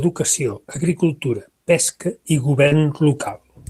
educació, agricultura, pesca i govern local.